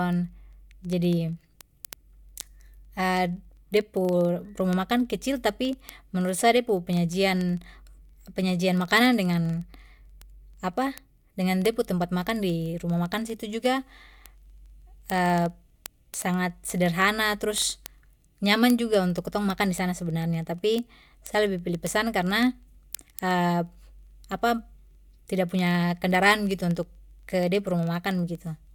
cron. Jadi de pu ruma makan kecil tapi menurut sa de pu penyajian- penyajian makanan dengan dengan de pu tempat makan di ruma makan situ juga sangat sederhana, trus nyaman juga untuk ketong makan disana sebenarnya, tapi sa lebih pili pesan karena tidak punya kendaraan begitu untuk ke de pu ruma makan begitu.